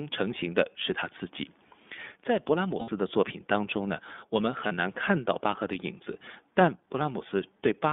成型的是他自己。在勃拉姆斯的作品当中呢，我们很难看到巴赫的影子，但勃拉姆斯对巴